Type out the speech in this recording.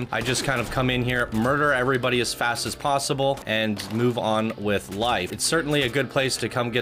I just kind of come in here, murder everybody as fast as possible and move on with life. It's certainly a good place to come get